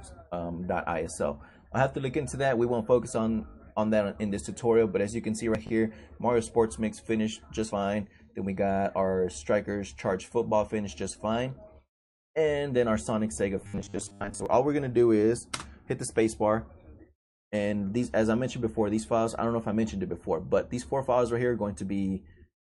um, I'll have to look into that. We won't focus on on that in this tutorial. But as you can see right here, Mario Sports Mix finished just fine. Then we got our Strikers Charge Football finished just fine. And then our Sonic Sega finished just fine. So all we're going to do is hit the spacebar. And these, as I mentioned before, these files, I don't know if I mentioned it before, but these four files right here are going to be